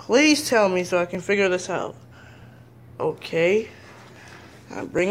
Please tell me so I can figure this out. Okay. I'm bringing